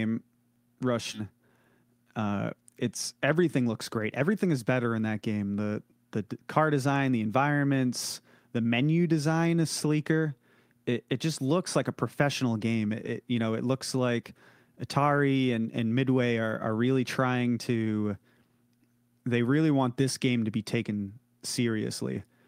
game, Rush uh, it's everything looks great. Everything is better in that game. The the d- car design, the environments, the menu design is sleeker. It, it just looks like a professional game. It, it you know it looks like Atari and, and Midway are, are really trying to. They really want this game to be taken seriously,